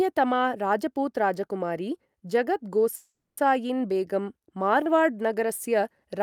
अन्यतमा राजपूत राजकुमारी, जगत् गोसाइन् बेगम्, मारवाड् नगरस्य